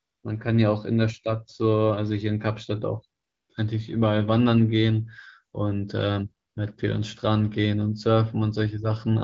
man kann ja auch in der Stadt, so, also hier in Kapstadt auch. eigentlich überall wandern gehen und ähm, halt viel an den Strand gehen und surfen und solche Sachen,